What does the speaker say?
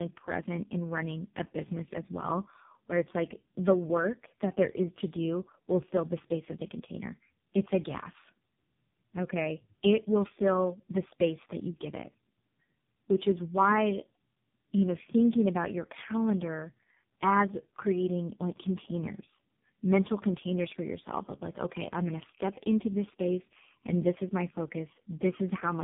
present in running a business as well, where it's like the work that there is to do will fill the space of the container. It's a gas. Okay. It will fill the space that you give it, which is why, you know, thinking about your calendar as creating like containers mental containers for yourself of like, okay, I'm going to step into this space and this is my focus. This is how